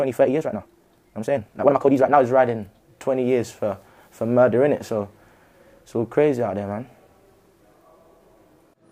20, 30 years right now. You know I'm saying? Like one of my codies right now is riding 20 years for, for murder, innit? So it's all crazy out there, man